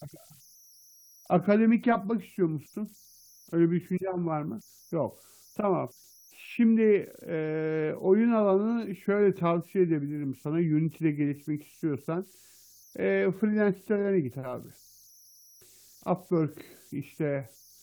Akademik yapmak istiyor musun? Öyle bir düşüncen var mı? Yok. Tamam. Şimdi eee, oyun alanını şöyle tavsiye edebilirim sana. Unity'de gelişmek istiyorsan. Eee freelance sitelerine git abi. Upwork, işte